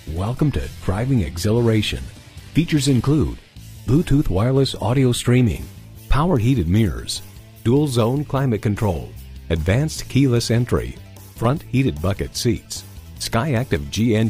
Welcome to Driving Exhilaration. Features include Bluetooth wireless audio streaming, power heated mirrors, dual zone climate control, advanced keyless entry, front heated bucket seats, active G